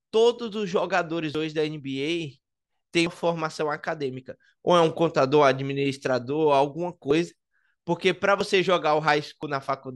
todos os jogadores hoje da NBA têm formação acadêmica. Ou é um contador, administrador, alguma coisa. Porque pra você jogar o high school na